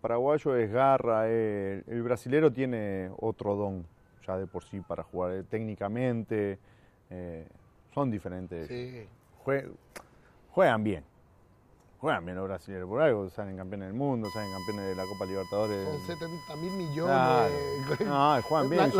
paraguayo es garra, eh, el, brasilero tiene otro don ya de por sí para jugar eh, técnicamente, eh, son diferentes. Sí. juegan bien juegan bien los brasileños, por algo salen campeones del mundo, salen campeones de la Copa Libertadores. Son 70 mil millones. No, juegan bien. La,